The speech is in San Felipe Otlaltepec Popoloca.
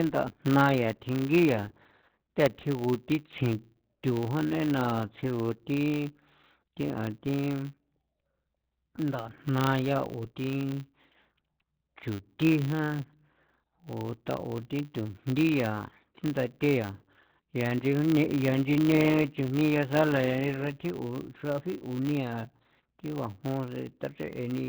ndajna yaa thingi yaa tea thigu thi tsjintu ja nena tsjiu thi thia thi ndajna yaa oo thi chuthi jan o ta o ta thi thujnthi yaa thindathe yaa yaa nchi ne' ya nchi ne nchujni yasala xrathjio xrajio nia thio bajun sen tachree nia